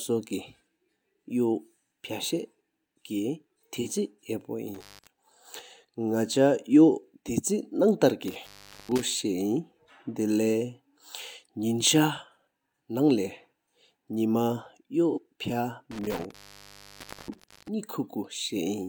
ཕ་ཤ་སྐད་ཐེར་ཆེན་པོ་ཡིན། ནག་ཆག་འདེ་ཐེར་ཆེར་ནང་ཐར་གཅིག་ཕ་གོ་ཤ་ཡིན། དེ་ལེ་ཡིན་ཤ་ནང་ལས་རྣམས་ཡོད་པ་མོང་ཕེར་རུ་གཉག་ཤ་ཡིན། མི་གེ་ར་ལོ་གང་ཐ་བར་བརྣན་ཐ་ར་པ་ནག་ཆ་ན་གཅིག་བཤོལ་ཡིན།